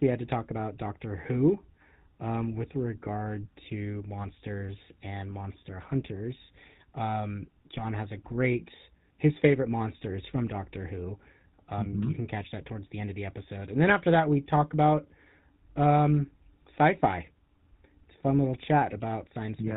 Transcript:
we had to talk about Doctor Who. Um, with regard to monsters and monster hunters, um, John has a great his favorite monster is from Doctor Who. Um, mm-hmm. You can catch that towards the end of the episode, and then after that we talk about um, sci-fi it's a fun little chat about science fiction